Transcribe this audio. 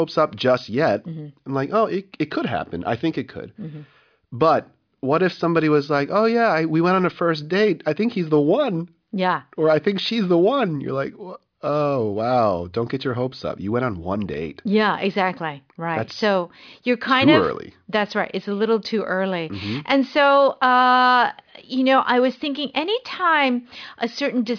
hopes up just yet. Mm-hmm. I'm like, oh, it, it could happen. I think it could. Mm-hmm. But what if somebody was like, oh, yeah, I, we went on a first date. I think he's the one. Yeah. Or I think she's the one. You're like, Oh, wow. Don't get your hopes up. You went on one date. Yeah, exactly. Right. That's so you're kind of early. That's right. It's a little too early. Mm-hmm. And so uh, you know, I was thinking anytime a certain